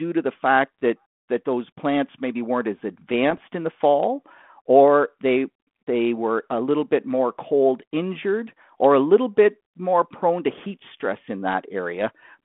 due to the fact that that those plants maybe weren't as advanced in the fall, or they they were a little bit more cold injured, or a little bit more prone to heat stress in that area,